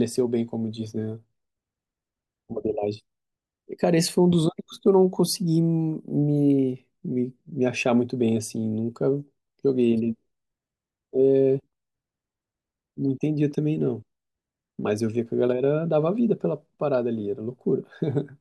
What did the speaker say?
bem, como diz, né? a Modelagem. E, cara, esse foi um dos únicos que eu não consegui me, me, me achar muito bem, assim. Nunca joguei ele. É, não entendia também, não. Mas eu via que a galera dava vida pela parada ali, era loucura.